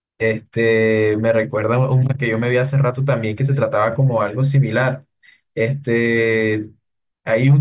este, me recuerda a una que yo me vi hace rato también que se trataba como algo similar. Este, hay un